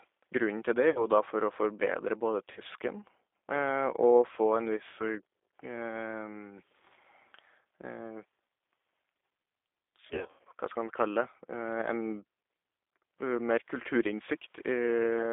Grunnen til det er da for å forbedre både tysken og få en viss, ja, hva skal en kalle det, en mer kulturinnsikt i en